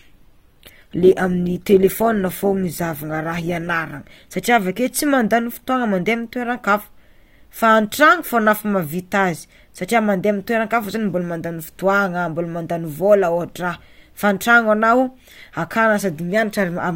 le amin'ny telefôna fô no hizahavana raha hianarana satria avakeo tsy mandany fotoana mande amy toerakafa fa an-tragno fô efa mavita azy, satria mande amy toerakafa zany mbola mandany fotoagna mbola mandany vôla ôhatra fa an-tragno anao aka sady mianatra